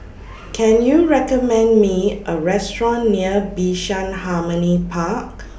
Can YOU recommend Me A Restaurant near Bishan Harmony Park